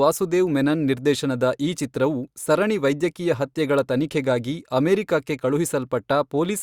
ವಾಸುದೇವ್ ಮೆನನ್ ನಿರ್ದೇಶನದ ಈ ಚಿತ್ರವು ಸರಣಿ ವೈದ್ಯಕೀಯ ಹತ್ಯೆಗಳ ತನಿಖೆಗಾಗಿ ಅಮೆರಿಕಕ್ಕೆ ಕಳುಹಿಸಲ್ಪಟ್ಟ ಪೊಲೀಸ್